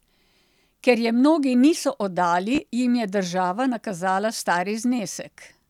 Ker je mnogi niso oddali, jim je država nakazala stari znesek.